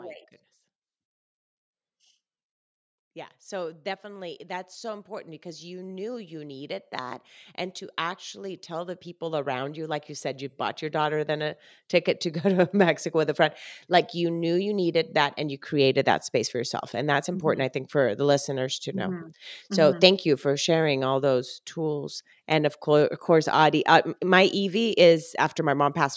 weight. Goodness. Yeah. So definitely that's so important because you knew you needed that. And to actually tell the people around you, like you said, you bought your daughter then a ticket to go to Mexico with a friend, like you knew you needed that and you created that space for yourself. And that's mm-hmm. important, I think, for the listeners to know. Mm-hmm. So mm-hmm. thank you for sharing all those tools. And of, co- of course, Audi, uh, my Evie is after my mom passed